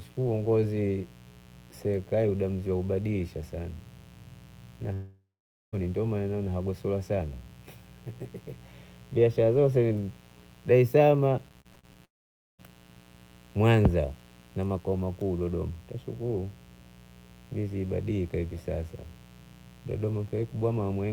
Nashukuru uongozi wa serikali uda mji wa ubadilisha sana na ndo maana naona gosolwa sana biashara zose Dar- es- salama, Mwanza na makao makuu Dodoma tashukuru mizi ibadilika hivi sasa Dodoma kikai kubwa maimwenga